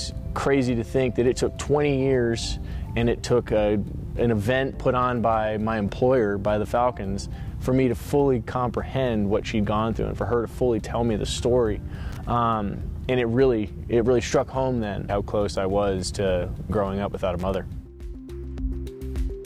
crazy to think that it took 20 years and it took a, an event put on by my employer, by the Falcons, for me to fully comprehend what she'd gone through and for her to fully tell me the story. Um, and it really, it really struck home then how close I was to growing up without a mother.